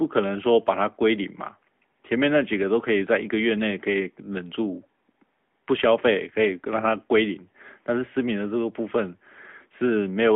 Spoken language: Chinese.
可能说把它归零嘛。前面那几个都可以在一个月内可以忍住不消费，可以让它归零，但是食品的这个部分是没有